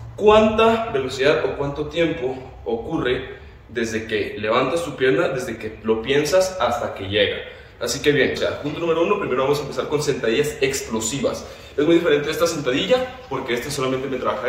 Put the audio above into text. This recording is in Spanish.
¿Cuánta velocidad o cuánto tiempo ocurre desde que levantas tu pierna, desde que lo piensas hasta que llega? Así que bien, ya, punto número uno, primero vamos a empezar con sentadillas explosivas. Es muy diferente esta sentadilla porque esta solamente me trabaja